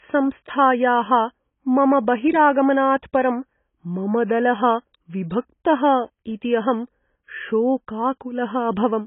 संस्थायाः मम बहिरागमनात् परं मम दलः विभक्तः इति अहं शोकाकुलः अभवम्।